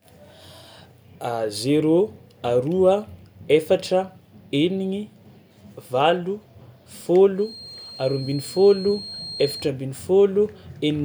A zéro, aroa, efatra, enigny, valo, fôlo, aroa ambinifôlo, efatra ambinifôlo, enigna